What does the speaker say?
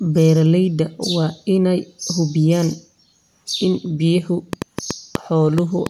Beeralayda waa in ay hubiyaan in biyaha xooluhu